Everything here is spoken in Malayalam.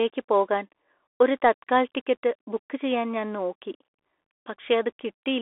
പോകാൻ ഒരു തത്കാൽ ടിക്കറ്റ് ബുക്ക് ചെയ്യാൻ ഞാൻ നോക്കി, പക്ഷെ അത് കിട്ടീല്ല.